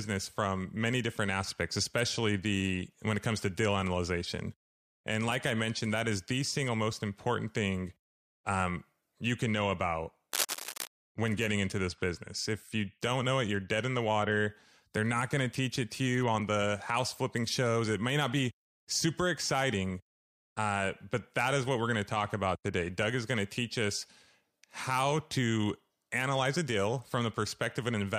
business from many different aspects, especially the when it comes to deal analysis. And like I mentioned, that is the single most important thing um, you can know about when getting into this business. If you don't know it, you're dead in the water. They're not going to teach it to you on the house flipping shows. It may not be super exciting, uh, but that is what we're going to talk about today. Doug is going to teach us how to analyze a deal from the perspective of an